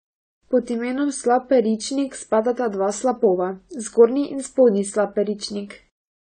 Pod imenom Slap Peričnik spadata dva slapova, zgornji in spodnji Slap Peričnik.